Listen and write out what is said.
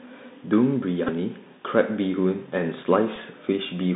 Dum Briyani Crab Bee Hoon and Sliced Fish Bee